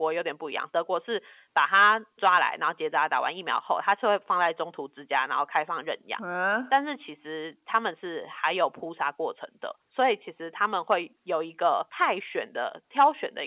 国有点不一样，德国是把它抓来，然后接扎，打完疫苗后，它就会放在中途之家，然后开放认养。嗯，但是其实他们是还有扑杀过程的，所以其实他们会有一个派选的挑选的一